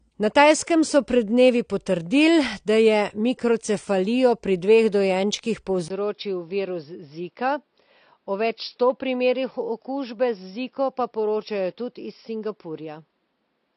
Na Tajskem so pred dnevi potrdili, da je mikrocefalijo pri dveh dojenčkih povzročil virus zika, o več sto primerih okužbe z ziko pa poročajo tudi iz Singapurja.